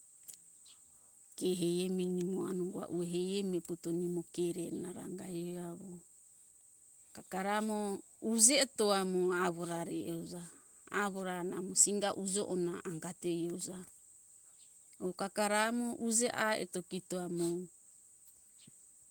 ke hei emi nimo anuga ua hei emi puto nimo kere nara angae awo kakara mo uje eto amo aworare euja awora namo singa ujo ona angate euja or kakara mo uje a eto kito amo